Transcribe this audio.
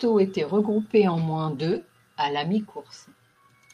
étaient regroupés en moins de à la mi-course.